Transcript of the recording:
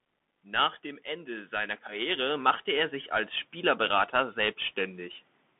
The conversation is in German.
Nach dem Ende seiner Karriere machte er sich als Spielerberater selbstständig.